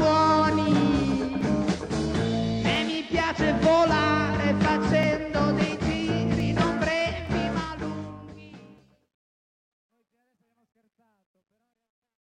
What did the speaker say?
scherzato, però in realtà